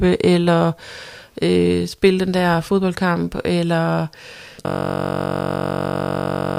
eller øh, spille den der fodboldkamp, eller... Og